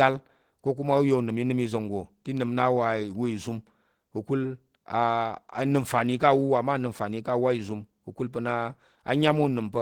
igal nnəm nfani ka̱ awuwá mma nəm nfani ka̱ awá ìzum ka̱kul pa̱ nna ayam onəm pa̱